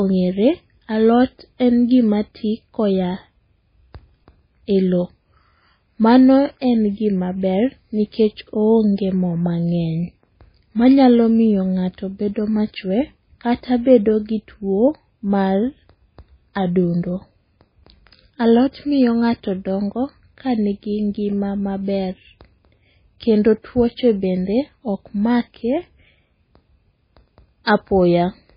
ong'ere alot en gima ti koya e lowo mano en gimaber nikech oonge mo mang'eny, manyalo miyo ng'ato bedo machwe kata bedo gi tuwo mar adundo. Aalot miyo ng'ato dongo ka nigi ngima maber kendo tuoche bende ok make apoya.